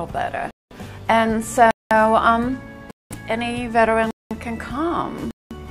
better, and so um, any veteran can come